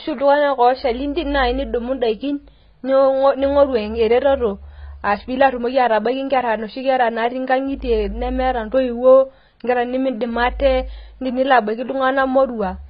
iltung`ana ooshali indim naaji nidumu indaikin ning`oru eretoto pilo atumoki atabaiki inkera noshi natii nkang`itie nemeeta intoiwuo nkera nemidim ate, indim nilo abaiki iltung`anak moruak